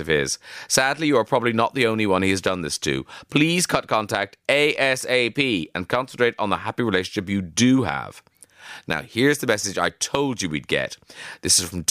of his. Sadly, you are probably not the only one he has done this to. Please cut contact ASAP and concentrate on the happy relationship you do have. Now, here's the message I told you we'd get. This is from